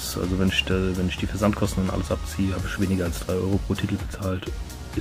Also wenn ich, äh, wenn ich die Versandkosten und alles abziehe, habe ich weniger als 3 Euro pro Titel bezahlt.